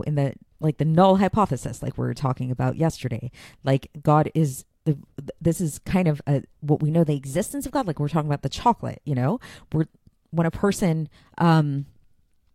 in the like the null hypothesis, like we were talking about yesterday, like God is the, this is kind of a, what we know the existence of God. Like we're talking about the chocolate, you know, we're when a person um,